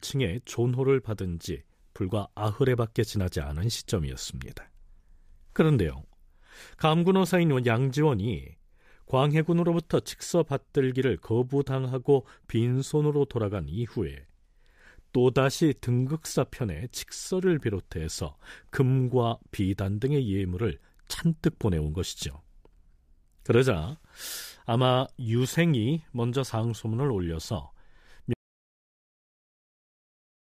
명칭의 존호를 받은 지 불과 아흐레밖에 지나지 않은 시점이었습니다. 그런데요. 감군호사인 양지원이 광해군으로부터 직서 받들기를 거부당하고 빈손으로 돌아간 이후에 또다시 등극사 편의 직설을 비롯해서 금과 비단 등의 예물을 잔뜩 보내온 것이죠. 그러자 아마 유생이 먼저 상소문을 올려서